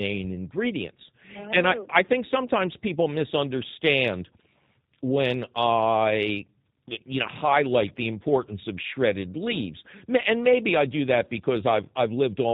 main ingredients. And I, I think sometimes people misunderstand when I you know highlight the importance of shredded leaves and maybe i do that because i've i've lived all